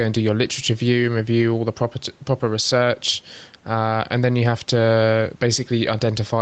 and do your literature review and review all the proper t- proper research. Uh, and then you have to basically identify